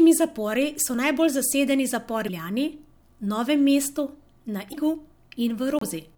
zapori so najbolj zasedeni zapori Ljubljani, Novem mestu, na Igu in v Rogozi.